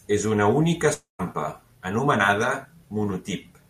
és una única estampa, anomenada monotip.